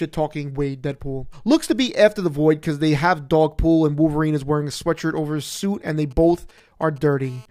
shit talking Wade Deadpool. Looks to be after the void because they have Dogpool, and Wolverine is wearing a sweatshirt over his suit, and they both are dirty.